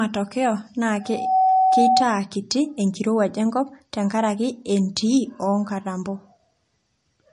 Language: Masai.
matokeo naa keitaa kiti enkirowuaj enkop tenkaraki entii oo nkatampo.